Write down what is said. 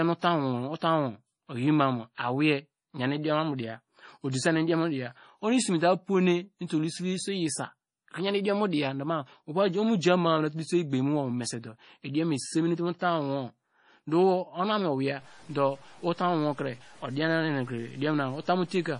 utam awo oyi mamu awei yan idiom mu diya odisan yan idiom mu diya ohonu isi mita phene mitul iso iyisa okro uan idiom mu diya do ma oho mu jama a mutatul iso egnany nu mu mese do idiom mu yor iseminite mu otamu wowo do ohonu awei mu weiyu utamu owowo kre odian na hinete nu idiom na muta mu utiua ka